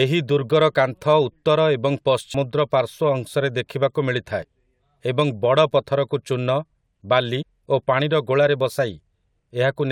ଏହି ଦୁର୍ଗର କାନ୍ଥ ଉତ୍ତର ଏବଂ ପଶ୍ଚିମ ସମୁଦ୍ର ପାର୍ଶ୍ୱ ଅଂଶରେ ଦେଖିବାକୁ ମିଳିଥାଏ ଏବଂ ବଡ଼ ପଥରକୁ ଚୂନ, ବାଲି ଓ ପାଣିର ଗୋଳାରେ ବସାଇ ଏହାକୁ